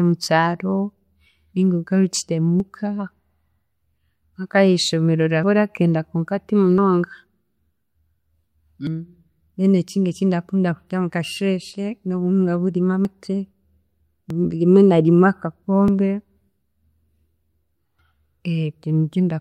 mu kyaro ninga ogarukire muuka, nk'ahiishomero oraba orakenda konka timunonga. Then ekindi ekindakunda kurya mukasheeshe, n'obuhunga birimu amate, rimwe na rimwe akakombe. Ebyo nibyo